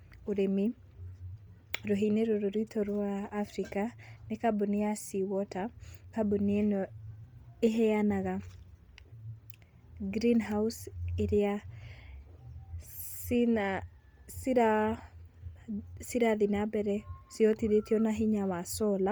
ũrĩmi rũhĩa-inĩ rũrũ rwitũ rwa Africa, nĩ kambuni ya Sea water, kambuni ĩno iheanaga greenhouse irĩa cirathiĩ na mbere cihotithĩtio na hinya coora